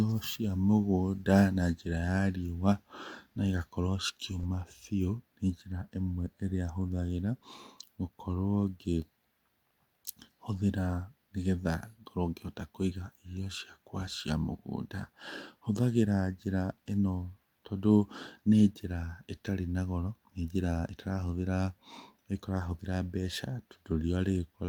cia mũgũnda na njĩra ya riũa na igakorwo cikĩũma biũ nĩ njĩra ĩmwe ĩrĩa hũthagĩra gũkorwo ngĩhũthĩra nĩgetha ngorwo ngĩhota kũiga irio ciakwa cia mũgũnda. Hũthagĩra njĩra ĩno tondũ nĩ njĩra ĩtarĩ na goro, nĩ njĩra ĩtarahũthĩra mbeca tondũ riũa rĩgĩkoragwo